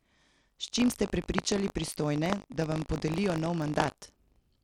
S čim ste prepričali pristojne, da vam podelijo nov mandat?